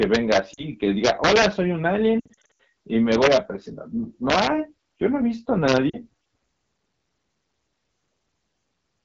venga así, que diga, hola, soy un alien y me voy a presentar. No no hay, yo no he visto a nadie.